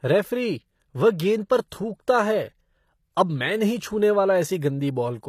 Referee, वह गेंद पर थूकता है। अब मैं नहीं छूने वाला ऐसी गंदी बॉल को।